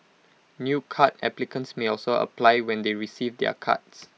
new card applicants may also apply when they receive their cards